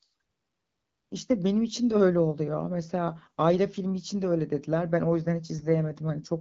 İşte benim için de öyle oluyor. Mesela Ayla filmi için de öyle dediler. Ben o yüzden hiç izleyemedim. Hani çok